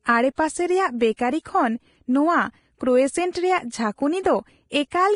ᱟᱲᱮᱯᱟᱥᱮ ᱨᱮᱭᱟᱜ ᱵᱮᱠᱟᱨᱤ ᱠᱷᱚᱱ ᱱᱚᱶᱟ ᱠᱨᱳᱭᱮᱥᱮᱹᱱᱴ ᱨᱮᱭᱟᱜ ᱡᱷᱟᱠᱩᱱᱤ ᱫᱚ ᱮᱠᱟᱞᱜᱮ